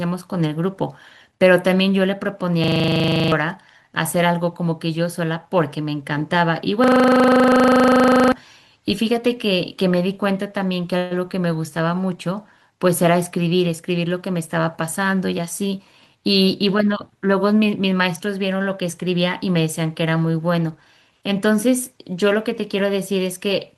hacíamos con el grupo pero también yo le proponía directora hacer algo como que yo sola porque me encantaba. Y bueno, y fíjate que, que me di cuenta también que algo que me gustaba mucho, pues era escribir, escribir lo que me estaba pasando y así. Y, y bueno, luego mi- mis maestros vieron lo que escribía y me decían que era muy bueno. Entonces, yo lo que te quiero decir es que